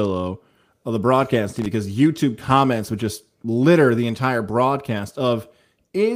Santillo of the broadcast team because YouTube comments would just litter the entire broadcast of is